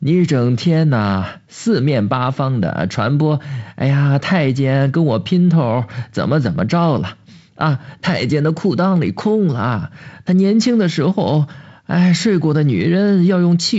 你整天呐四面八方的传播，哎呀，太监跟我姘头怎么怎么着了？啊，太监的裤裆里空了。他年轻的时候，哎，睡过的女人要用汽